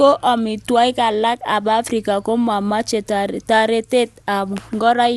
emotunwek alak ab Afrika komomeche toretet ab ngoroik?